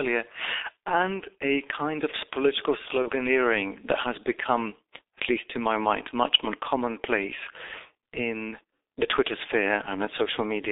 earlier, and a kind of political sloganeering that has become, at least to my mind, much more commonplace in the Twitter sphere and in social media.